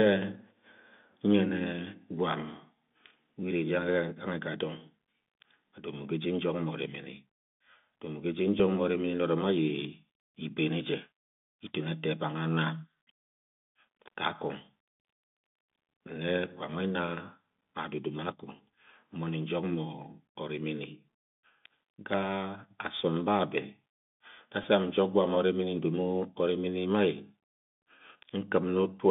inyẹnẹ gwam, we ure ni jẹ gangẹ ja dọng wa domo ga eje yẹ njọk mọ ọrimini domo ga ejẹ yin njọk mọ orimini nọrọ ma ayẹ ibene jẹ ito nẹ ẹto bang anna kankọng nẹ wanwẹ ẹna ma dudu ma cikung m-mo-ni njọk mọ orimini ga asọm babẹ-da sam nj̣ok̄ gwam oramini ndomo orimini ma aye nkɨb ni